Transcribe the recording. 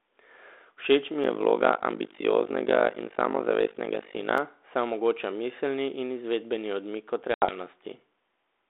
Všeč mi je vloga ambicioznega in samozavestnega sina, saj omogoča miselni in izvedbeni odmik od realnosti.